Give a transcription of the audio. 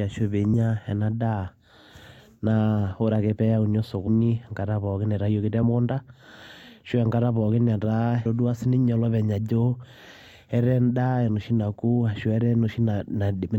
arashu pinya ena daa naa ore ake peyauni osokoni enkata pookin naitayioki te mukunta ashu enkata pookin natoduaa sininye olopeny ajo etaa edaa enoshi naku ashu etaa enoshi naidimi